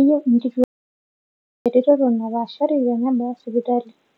Keyieu inkituak eretoto napaashari tenebaya sipitali.